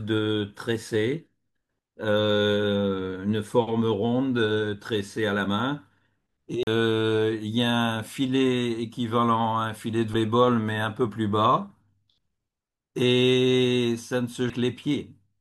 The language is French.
de tressé, euh, une forme ronde euh, tressée à la main. Et euh, il y a un filet équivalent à un filet de volley-ball, mais un peu plus bas. Et ça ne se les pieds.